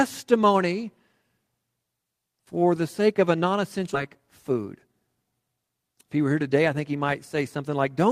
testimony for the sake of a non essential like food. If he were here today, I think he might say something like, Don't